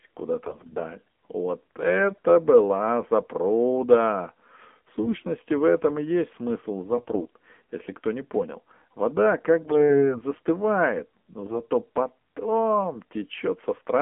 куда-то вдаль. Вот это была запруда! В сущности, в этом и есть смысл запруд, если кто не понял. Вода как бы застывает, но зато потом течет со страшной